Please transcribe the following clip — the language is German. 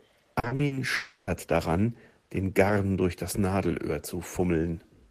Armin scheitert daran, den Garn durch das Nadelöhr zu fummeln.